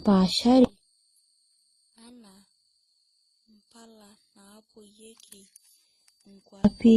napaashari anaa impala naapuoieki inkwapi